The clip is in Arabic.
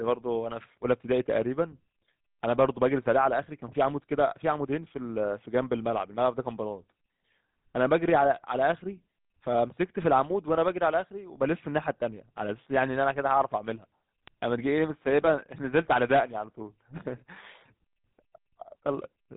برضو وانا في اولى ابتدائي تقريبا انا برضو بجري سريع على اخري كان في عمود كده في عمودين في ال... في جنب الملعب الملعب ده كان بلاط انا بجري على على اخري فمسكت في العمود وانا بجري على اخري وبلف الناحيه التانيه على اساس يعني ان انا كده هعرف اعملها اما تجي ايه مش سايبها نزلت على دقني على طول طل...